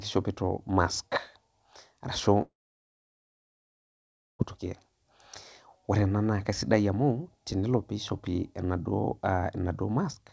nakeishopito mask arashu onkutukie. Ore ena nake sidai amu tenelo peishopi enaduo ah enaduo  mask